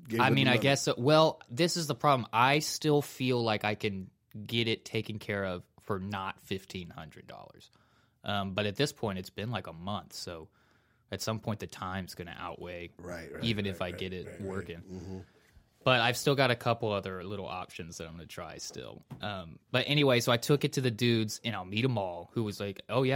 I mean, I guess. So. Well, this is the problem. I still feel like I can get it taken care of for not fifteen hundred dollars. Um, but at this point, it's been like a month, so at some point the time's going to outweigh, right, right, Even right, if I get it working. Mm-hmm but I've still got a couple other little options that I'm gonna try still. Um, but anyway, so I took it to the dudes and I'll meet them all. Who was like, "Oh yeah,